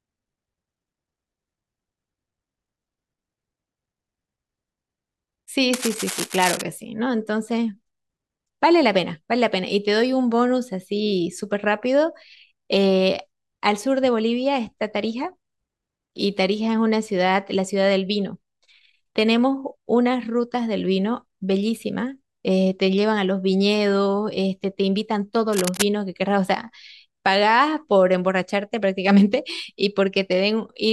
Sí, sí, sí, sí, claro que sí, ¿no? Entonces, vale la pena, vale la pena. Y te doy un bonus así súper rápido. Eh, al sur de Bolivia está Tarija y Tarija es una ciudad, la ciudad del vino. Tenemos unas rutas del vino bellísimas. eh, te llevan a los viñedos, este, te invitan todos los vinos que querrás. O sea, pagás por emborracharte prácticamente y porque te den, y